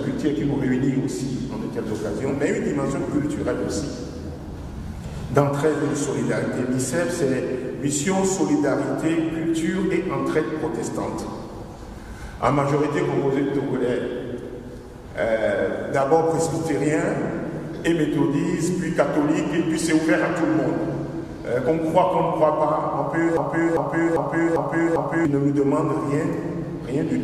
culturelle qui nous réunit aussi en de telles occasions, mais une dimension culturelle aussi. D'entraide et de solidarité, MICEF c'est Mission Solidarité, Culture et Entraide Protestante. En majorité composée de Togolais, d'abord presbytérien et méthodiste, puis catholique, et puis c'est ouvert à tout le monde. Euh, qu'on croit, qu'on ne croit pas, on peut qui ne nous demande rien, rien du